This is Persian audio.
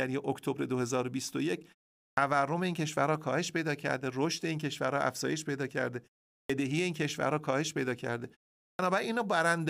اکتبر 2021 تورم این کشورها کاهش پیدا کرده رشد این کشورها افزایش پیدا کرده بدهی این کشورها کاهش پیدا کرده بنابراین اینا